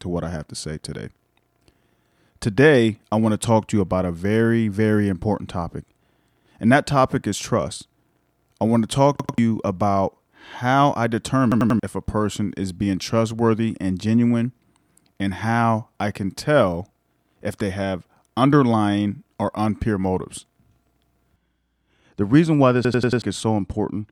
to what I have to say today. Today, I want to talk to you about a very, very important topic, and that topic is trust. I want to talk to you about how I determine if a person is being trustworthy and genuine, and how I can tell if they have underlying or unpure motives. The reason why this topic is so important